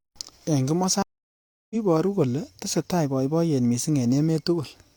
Eng kimosotak kokiboru kole tesetai boiboyet missing eng emet tugul.